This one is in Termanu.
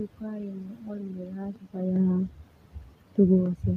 suka inu oe mineral supaya tubuh ah sehat.